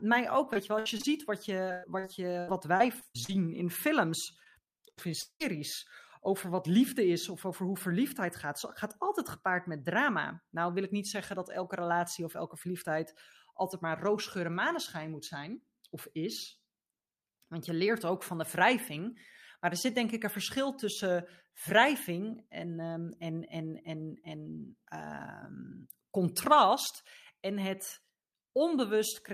mij ook, weet je wel, als je ziet wat, je, wat, je, wat wij zien in films of in series over wat liefde is of over hoe verliefdheid gaat, gaat altijd gepaard met drama. Nou wil ik niet zeggen dat elke relatie of elke verliefdheid altijd maar roosgeuren maneschijn moet zijn of is. Want je leert ook van de wrijving. Maar er zit denk ik een verschil tussen wrijving en, ehm, en, en, en, en ehm, contrast en het onbewust